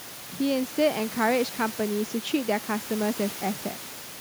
he instead encouraged companies to treat their customers as assets